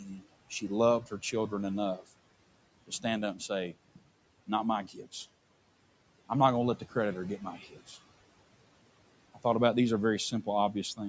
She loved her children enough to stand up and say, "Not my kids. I'm not going to let the creditor get my kids." I thought about these are very simple, obvious things.